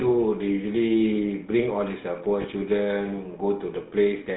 do they usually bring all these uh poor children go to the place that